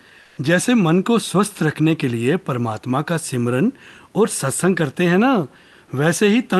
जैसे मन को स्वस्थ रखने के लिए परमात्मा का सिमरन और सत्संग करते हैं ना वैसे ही